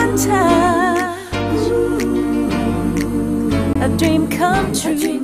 a dream come true. Dream